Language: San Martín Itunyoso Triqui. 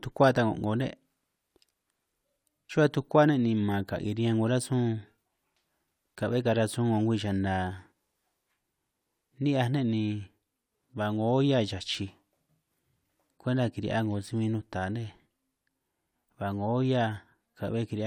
tukua ta go'ngo ne', rruba tukua ne' ni man ka'i riñan 'ngo rasun, ka'be karan sun 'ngo ngwi chana, ni'hiaj ne' ni ba 'ngo olla chachij kuenta kiri'hia 'ngo si bin nuta nej, ba 'ngo olla ka'hue kirihia